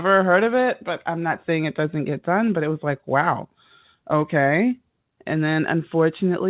heard of it but i'm not saying it doesn't get done but it was like wow okay and then unfortunately